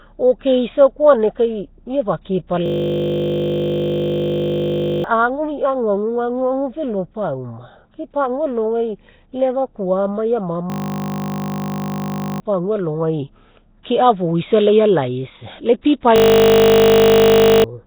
or keisao koa ganinagai kai oi afakepalagainio. agu aguaguga auga felo pauma, ke pagua alogai, lai afakuamai amami pagua loagai, keafoisa lai alaisa lai pipaini